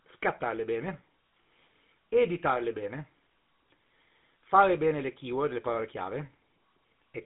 scattarle bene editarle bene, fare bene le keyword, le parole chiave e